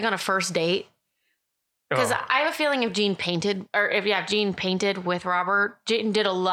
on a first date? Because oh. I have a feeling if Gene painted, or if yeah, if Gene painted with Robert, Gene did a lot